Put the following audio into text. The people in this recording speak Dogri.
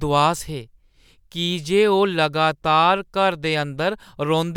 दुआस हे की जे ओह् लगातार घर दे अंदर रौंह्‌दे